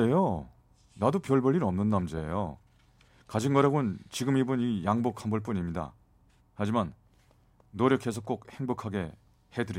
말이에요? 나도 별 볼 일 없는 남자예요. 가진 거라곤 지금 입은 이 양복 한벌 뿐입니다. 하지만 노력해서 꼭 행복하게